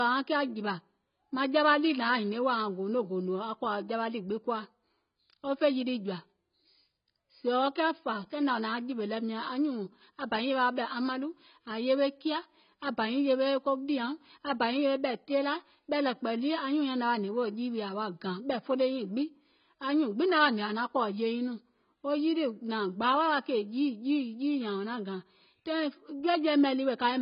auŋ kiȧ jìwȧ maŋ jawa ɗi nȧŋ yaȧ hiniè wèè auŋ goono gòònò maŋ jawa ɗi koȧ, e fè yilì jɔ̀ȧ, sèè wo kiȧ fà taìŋ nɛ ȧŋ nauŋ jìwè lɛ, mìȧŋ anyùùŋ aŋ bà nyiŋ yewe wa ɓɛ̀ amaɗù, ȧŋ yewe kiȧ, aŋ bȧ nyiŋ yewe ko ɗiàùŋ, bȧ nyiŋ ɓɛ̀ teenlȧ, ɓɛ̀ lɛ̀kpɛ̀, jiìɔ naŋ wa gȧŋ naŋ jùò sùȧ, maŋ yɛ̀mɛ̀ kaa wiɔ̀ naŋ wa diè, è kùwaùŋ hoo taìŋ almore wȧȧ è yȧaùŋ gbilie, becauae fè wa jiì jɔ̀ȧ maŋ yɛ̀mɛ̀ fɛiɔ̀ kanɔ̀ɔŋ wò naŋ kpɔtukpɔ̀tù, wèè mauŋ dɔɔ̀ è fè dɔ̀ɔ̀ɔ jɔa, ȧŋ woȧ nyȧȧŋ yilì, wo yilì gbee nȧŋ yaȧ mȧȧŋ wo jiì, nyùùŋ gbiŋ naŋ hnè yaȧ kòȧ sùȧ jiì bɛɛkì, wo dèda miɔ̀ŋ wuŋ guùŋ naŋ wa yɛ̀mɛ̀ tɔ̀pù guùŋ, keeme miɔ̀ŋ wuŋ aŋ jiì nɔŋ wò jiwe wa yilì gbeegbèè nyiiŋ nɔŋ wò jiwe wa wo dayȧ deeyèuŋ nɛɛmaŋ, aŋ yilì gbeegbèè nɔŋ wò jiwe wa, ȧŋ woȧ nyȧȧn